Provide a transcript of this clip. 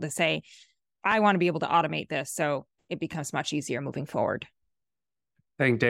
to say, I want to be able to automate this so it becomes much easier moving forward. I think,